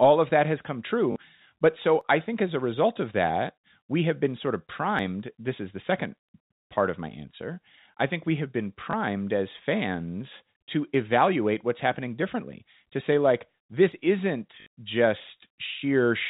all of that has come true but so I think as a result of that, we have been sort of primed. This is the second part of my answer. I think we have been primed as fans to evaluate what's happening differently, to say, like, this isn't just sheer